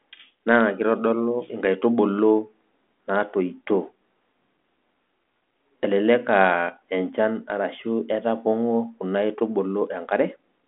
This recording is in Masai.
naa kitodolu inkaitubulu natoito. Elelek ah enchan arashu etapong'o kuna aitubulu enkare,